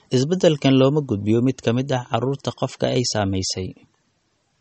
Isbeddelkan looma gudbiyo mid ka mid ah carruurta qofka ay saamaysay.